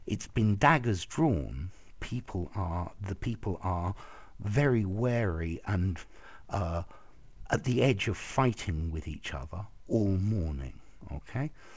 It's been daggers drawn. People are, the people are very wary and uh, at the edge of fighting with each other all morning. Okay?